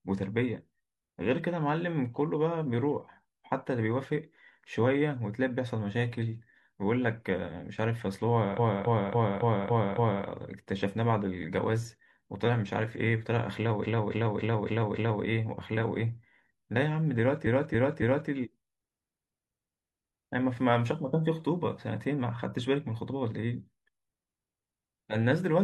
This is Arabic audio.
وتربية غير كده يا معلم كله بقى بيروح حتى اللي بيوافق شوية وتلاقي بيحصل مشاكل ويقول لك آه، مش عارف أصل هو اكتشفناه بعد الجواز وطلع مش عارف إيه وطلع أخلاقه إيه وأخلاقه إيه لا يا عم دلوقتي ال- أما في ما- مش عارف ما كان في خطوبة سنتين ما خدتش بالك من الخطوبة ولا إيه الناس دلوقتي